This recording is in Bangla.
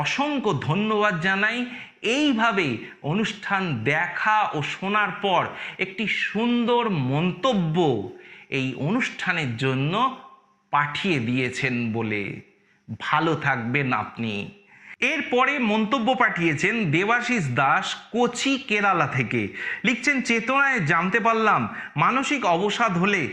অসংখ্য ধন্যবাদ জানাই এইভাবে অনুষ্ঠান দেখা ও শোনার পর একটি সুন্দর মন্তব্য এই অনুষ্ঠানের জন্য পাঠিয়ে দিয়েছেন বলে ভালো থাকবেন আপনি এরপরে মন্তব্য পাঠিয়েছেন দেবাশিস দাস কোচি কেরালা থেকে লিখছেন চেতনায় জানতে পারলাম মানসিক অবসাদ হলে